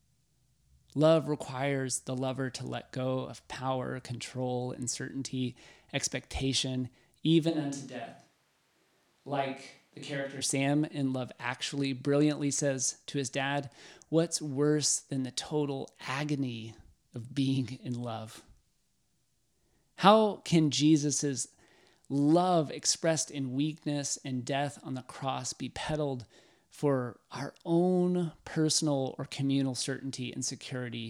Love requires the lover to let go of power, control, uncertainty, expectation, even unto death. Like the character Sam in Love Actually brilliantly says to his dad, What's worse than the total agony of being in love? How can Jesus' love expressed in weakness and death on the cross be peddled for our own personal or communal certainty and security